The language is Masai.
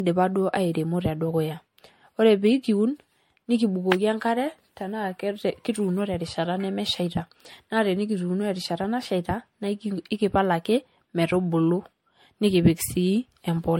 likidipaa doo airemuu te dukuya. Ore pee ikiuun nikibukoki enkaare tana kituuno te rishaata nemeeshata. Naa tana kituunu te rishaata nasheeta naa ekipaal ake metubuluu. Nikipiik sii embolea